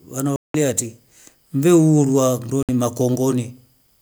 wanawanganiatie yeurwa makongoni.